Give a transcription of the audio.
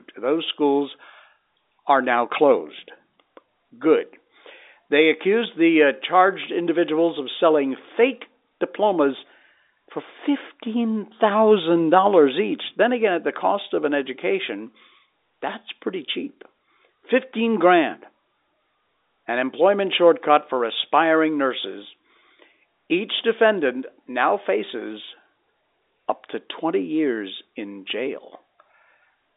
those schools are now closed. Good. They accused the uh, charged individuals of selling fake diplomas for $15,000 each. Then again, at the cost of an education, that's pretty cheap. 15 grand. An employment shortcut for aspiring nurses. Each defendant now faces up to 20 years in jail.